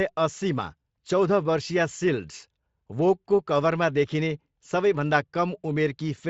अस्सीमा चौध वर्षीया सिल्ड्स वोगको कभरमा देखिने सबैभन्दा कम उमेरकी